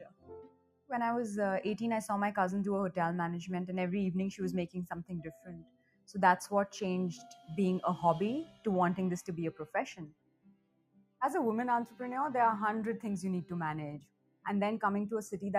When I was uh, 18, I saw my cousin do a hotel management, and every evening she was making something different. So that's what changed being a hobby to wanting this to be a profession. As a woman entrepreneur, there are 100 things you need to manage. And then coming to a city that